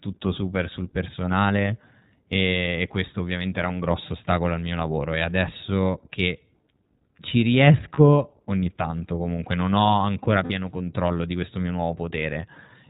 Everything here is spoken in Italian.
tutto super sul personale. E, e questo ovviamente era un grosso ostacolo al mio lavoro. E adesso che ci riesco ogni tanto, comunque non ho ancora pieno controllo di questo mio nuovo potere